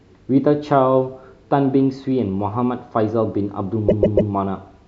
Rita Chao Tan Beng Swee and Muhamad Faisal Bin Abdul Manap